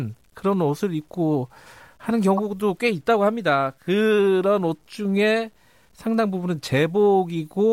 그런 옷을 입고 하는 경우도 꽤 있다고 합니다. 그런 옷 중에 상당 부분은 제복이고